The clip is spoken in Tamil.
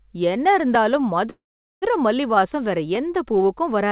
என்ன இருந்தாலும் மதுரை மல்லி வாசம் வேற எந்த பூவுக்கும்